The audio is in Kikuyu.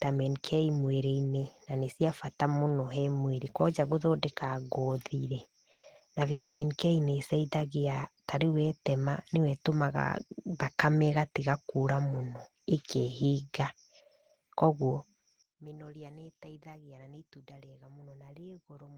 Vitamin K mwĩrĩ-inĩ. Na nĩ cia bata mũno he mwĩrĩ, kwanja gũthondeka ngothi-rĩ, ta K nĩteithagia, ta rĩu wetema nĩyo ĩtũmaga thakame ĩgatiga kũra mũno, ĩkehinga. Kogwo mĩnoria nĩteithagia, na nĩ itunda rĩega mũno, na rĩ goro mũno